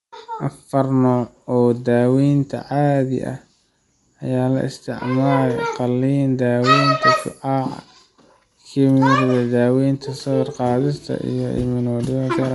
Afar nooc oo daawaynta caadiga ah ayaa la isticmaalaa: qalliin, daawaynta shucaaca, kiimoterabiga, daawaynta sawir-qaadista, iyo immunotherapy.